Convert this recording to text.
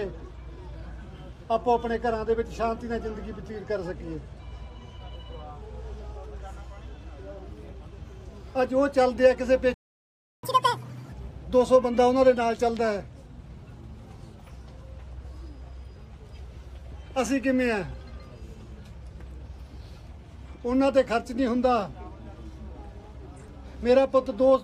ਆਪੋ ਆਪਣੇ ਘਰਾਂ ਦੇ ਵਿੱਚ ਸ਼ਾਂਤੀ ਨਾਲ ਜ਼ਿੰਦਗੀ ਬਤੀਤ ਕਰ ਸਕੀਏ ਅੱਜ ਉਹ ਚੱਲਦੇ ਆ ਕਿਸੇ ਪੇਛੀ ਦੇ ਉੱਤੇ 200 ਬੰਦਾ ਉਹਨਾਂ ਦੇ ਨਾਲ ਚੱਲਦਾ ਹੈ ਅਸੀਂ ਕਿਵੇਂ ਆ ਉਹਨਾਂ ਤੇ ਖਰਚ ਨਹੀਂ ਹੁੰਦਾ ਮੇਰਾ ਪੁੱਤ 2